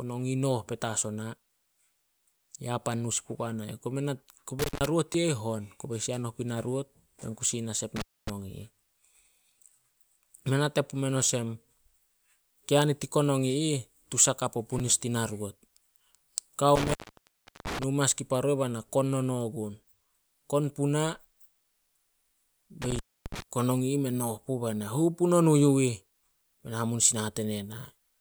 Konong i ih noh petas ona. Ya pan nu sin pugua nai youh." Kobei narout yu eh i hon, kobe i sianoh pui narout, bei kus ih na sp konong i ih. Mei nate pumen olsem keani tin konong i ih tus hakap o punis tin na rout. Kao nu manas gun pa roi be na kon nono gun. Kon puna, konong i ih, mea noh puh. Bai na, "Hou punonuh." Hamusin hate nena,